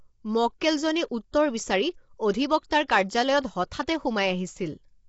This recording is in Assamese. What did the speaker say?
মক্কেলজনে উত্তৰ বিচাৰি অধিবক্তাৰ কাৰ্য্যালয়ত হঠাতে সোমাই আহিছিল!